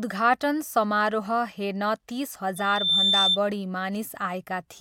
उद्घाटन समारोह हेर्न तिस हजारभन्दा बढी मानिस आएका